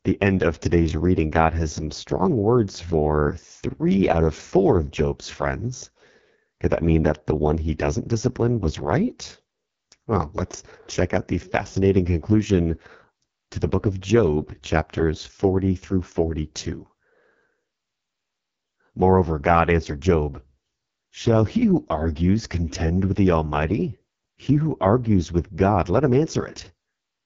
the end of today's reading, God has some strong words for three out of four of Job's friends. Could that mean that the one he doesn't discipline was right? Well, let's check out the fascinating conclusion to the book of Job, chapters 40 through 42. Moreover, God answered Job Shall he who argues contend with the Almighty? He who argues with God, let him answer it.